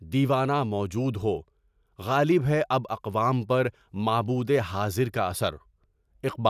دیوانہ موجود ہو، غالب ہے اب اقوام پر معبودِ حاضر کا اثر (اقبالؒ)